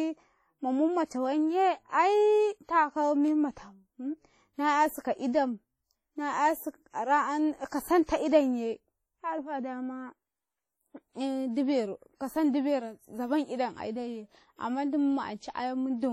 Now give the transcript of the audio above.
mamumma cawan ye ai taka memmatan na'yasi ka idam na 'yasi kaara am kasanta idam ye ka dafa dama iy diberau kasan diberau zaban idan a idaiye amman dumu ma ancai ayam